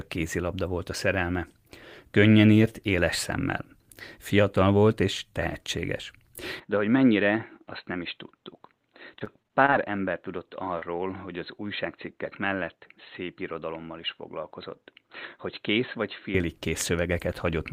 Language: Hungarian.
a kézilabda volt a szerelme. Könnyen írt, éles szemmel. Fiatal volt és tehetséges. De hogy mennyire, azt nem is tudtuk. Csak pár ember tudott arról, hogy az újságcikkek mellett szép irodalommal is foglalkozott, hogy kész vagy félig kész szövegeket hagyott